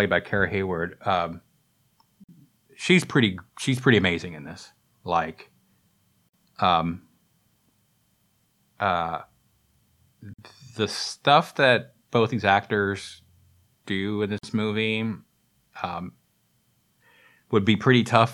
by Kara Hayward, um, she's pretty. She's pretty amazing in this. Like, um, uh, the stuff that both these actors do in this movie um, would be pretty tough